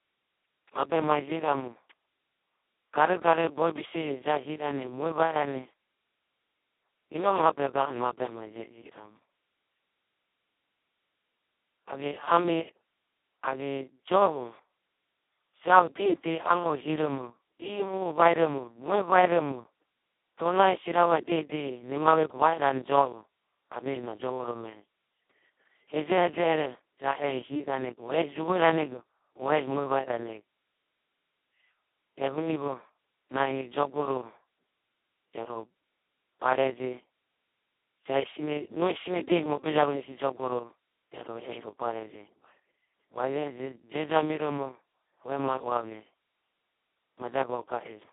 Mabehe mae jio iramu garore garore bovie bise e jahi hi irane mue va irane inome aho o behe ga anue mabehe mae jio iramu ave ame ave joho jahu diehi diehi amore hiromo i o mue e vaeromo mue vaeromo tonero sirava diehi diehi nemavego vae irane joho aveho na jovoromo e a heje e je ero ja o ehi hi iranego o ehi juvo iranego o ehi mue va iranego ehunivo nahi jogoroho ai ro bareje jahi sine nohi sine diehi mobe jaurehesi jogoroho ai ro ehi bareje vaive e jejamiromo hue mae uave majae gore ga e jo.